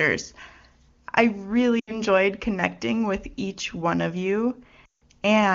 I really enjoyed connecting with each one of you, and